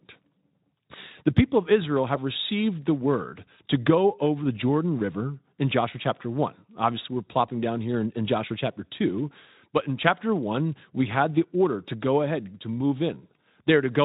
The people of Israel have received the word to go over the Jordan River in Joshua chapter 1. Obviously, we're plopping down here in, in, Joshua chapter 2, but in chapter 1, we had the order to go ahead, to move in. They're to go